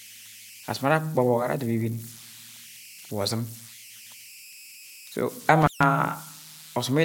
asom ara akpa ọbọk ara adṫma ibin wa ọzṫm so ama ọsọm